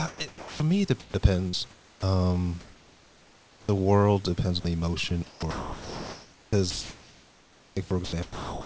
ah, it, for me, it depends. Um, the world depends on the emotion or because, like for example,